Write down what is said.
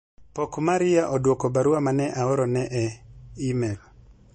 pok Maria odwoko barua mane aorone e email